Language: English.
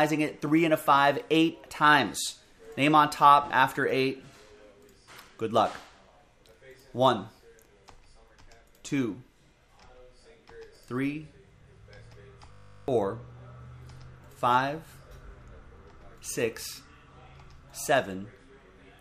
it three and a five, eight times. Name on top after eight. Good luck. One, two, three, four five, six, seven,